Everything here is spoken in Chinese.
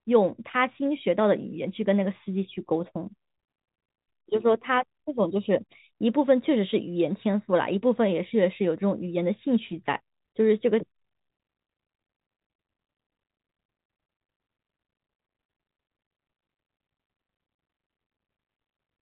用他新学到的语言去跟那个司机去沟通。就是说他这种就是一部分确实是语言天赋啦，一部分也是也是有这种语言的兴趣在，就是这个，如